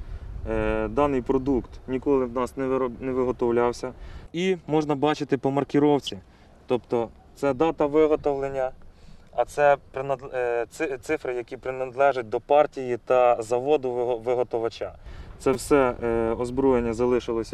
даний продукт ніколи в нас не, вироб, не виготовлявся. І можна бачити по маркіровці. Тобто це дата виготовлення, а це е, цифри, які принадлежать до партії та заводу виготовача. Це все е, озброєння залишилося